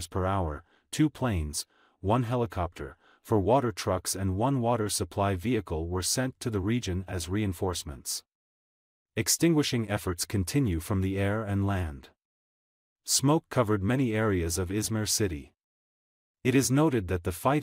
per hour, two planes, one helicopter, for water trucks and one water supply vehicle were sent to the region as reinforcements. Extinguishing efforts continue from the air and land. Smoke covered many areas of Izmir city. It is noted that the fight